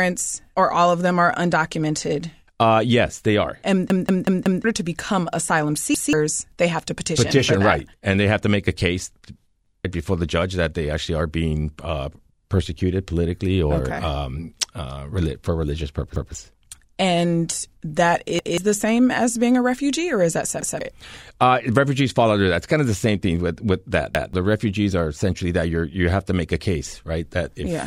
immigrants, or all of them are undocumented uh, yes, they are. And and they, in order to become asylum seekers, they have to petition. Petition, right? And they have to make a case right before the judge that they actually are being uh, persecuted politically or okay. um, uh, for religious purposes. And that is the same as being a refugee, or is that separate? Uh, refugees fall under that. It's kind of the same thing with, with that. So the refugees are essentially that you you have to make a case, right? That if, yeah,